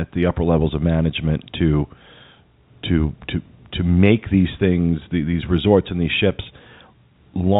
the upper levels of management to to to to make these things the, these resorts and these ships launch